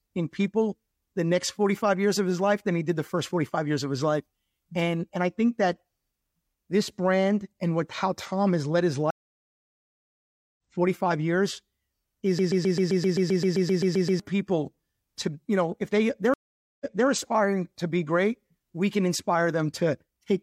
in people the next 45 years of his life than he did the first 45 years of his life. And, and I think that this brand and what how Tom has led his life 45 years is people to, you know, if they they're aspiring to be great, we can inspire them to take